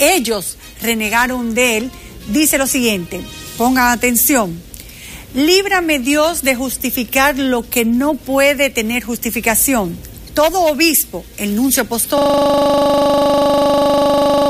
ellos renegaron de él, dice lo siguiente, Ponga atención, líbrame Dios de justificar lo que no puede tener justificación todo obispo, el nuncio apostólico